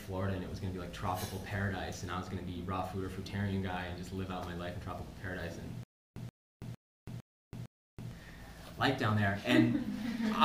Florida and it was gonna be like tropical paradise, and I was gonna be raw food or fruitarian guy and just live out my life in tropical paradise. And light down there. And,